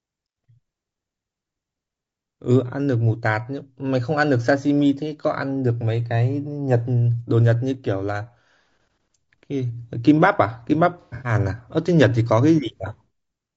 ừ ăn được mù tạt nhưng mày không ăn được sashimi thế có ăn được mấy cái nhật đồ nhật như kiểu là Ki- Kim bắp à? Kim bắp của Hàn à? Ở trên Nhật thì có cái gì nhỉ?